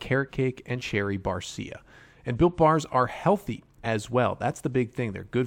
carrot cake and cherry barcia. And built bars are healthy as well. That's the big thing. They're good